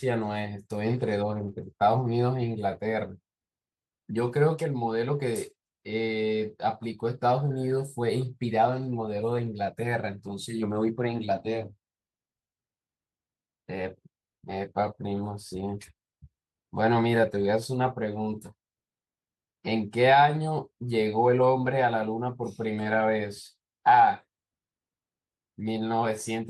no es, estoy entre dos, entre Estados Unidos e Inglaterra. Yo creo que el modelo que eh, aplicó Estados Unidos fue inspirado en el modelo de Inglaterra, entonces yo me voy por Inglaterra. Eh, epa, primo, sí. Bueno, mira, te voy a hacer una pregunta. ¿En qué año llegó el hombre a la luna por primera vez? A, mil novecientos